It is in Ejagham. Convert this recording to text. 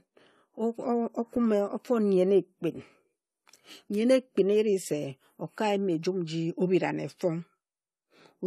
ofon nyen ekpin, nyen ekpin eri se oka yim ejum nji obhirane fong.